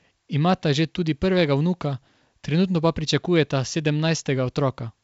Imata že tudi prvega vnuka, trenutno pa pričakujeta sedemnajstega otroka.